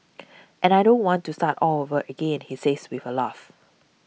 and I don't want to start all over again he says with a laugh